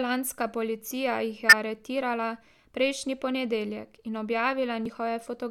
Clevelandska policija jih je aretirala prejšnji ponedeljek in objavila njihove